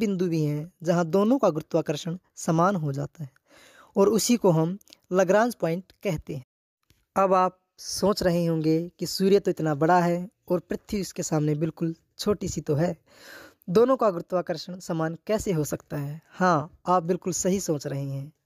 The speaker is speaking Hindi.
बिंदु भी हैं जहां दोनों का गुरुत्वाकर्षण समान हो जाता है और उसी को हम लगरांज पॉइंट कहते हैं अब आप सोच रहे होंगे कि सूर्य तो इतना बड़ा है और पृथ्वी उसके सामने बिल्कुल छोटी सी तो है दोनों का गुरुत्वाकर्षण समान कैसे हो सकता है हाँ आप बिल्कुल सही सोच रहे हैं